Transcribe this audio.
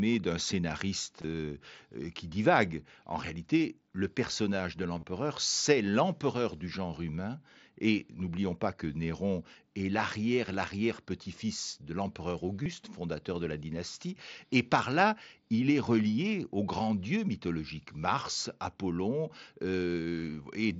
d'un scénariste euh, euh, qui divague. En réalité, le personnage de l'empereur, c'est l'empereur du genre humain. Et n'oublions pas que Néron est l'arrière, l'arrière petit-fils de l'empereur Auguste, fondateur de la dynastie. Et par là, il est relié aux grands dieux mythologiques, Mars, Apollon. Euh,